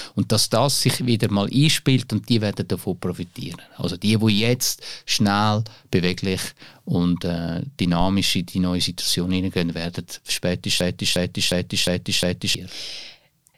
und dass das sich wieder mal einspielt und die werden davon profitieren. Also die, die jetzt schnell, beweglich und äh, dynamisch in die neue Situation hineingehen, werden spätestens